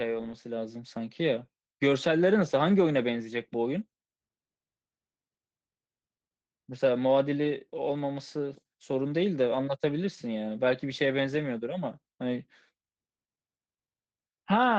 hikaye olması lazım sanki ya. Görselleri nasıl? Hangi oyuna benzeyecek bu oyun? Mesela muadili olmaması sorun değil de anlatabilirsin yani. Belki bir şeye benzemiyordur ama hani